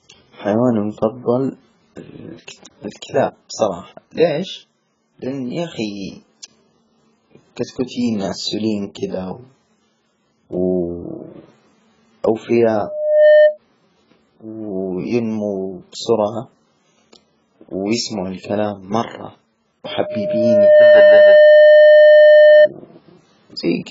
حيوانى المفضل ال- الكلاب بصراحة ليش؟ لأن يا أخي كتكوتين وعسولين كده و أوفياء، وينمو بسرعه، ويسمعوا الكلام مرة وحبيبين يحبوا اللعب، زي